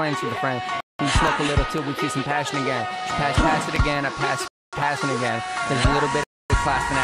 to the friend. We smoke a little till we kiss and passion again pass it again, I pass it, passing again. There's a little bit of class and